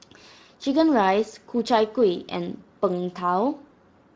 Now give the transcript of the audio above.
Chicken Rice Ku Chai Kuih and Png Tao